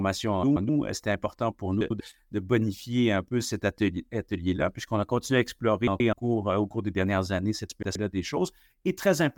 en nous. Euh, C'était important pour nous de, bonifier un peu cet atelier-là, puisqu'on a continué à explorer en cours, euh, au cours des dernières années cet aspect-là des choses. Et très